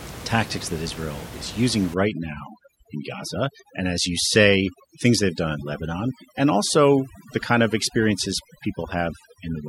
tactics that Israel is using right now in Gaza, and as you say, things they've done in Lebanon, and also the kind of experiences people have in the